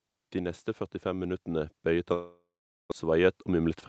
De neste 45 minuttene bøyet svaiet og mumlet frem